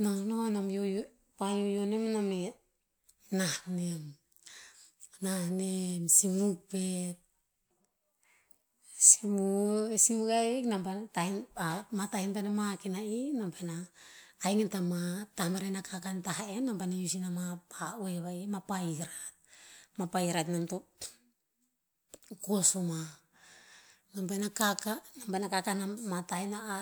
Nohnoh, yoyo, pa yoyo nem nom he nah nem. Nah nem, simuk pet simuk ahik mah tah en paena mahak en a i, nom paena, ahik gen ta ma tah maren a kakan tah en, nom paena use ina pah oev a i. Ma pa hirat mah pa hirat nom to- to kos o mah. Nom paena kaka- nom paena kakan ama tah en a,